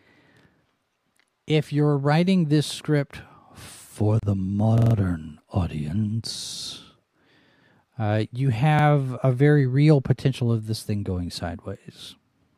If you're writing this script for the modern audience, uh, you have a very real potential of this thing going sideways.